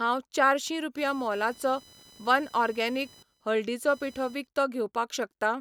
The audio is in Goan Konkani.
हांव चारशीं रुपया मोलाचो वनऑर्गेनिक, हळदीचो पिठो विकतो घेवपाक शकता?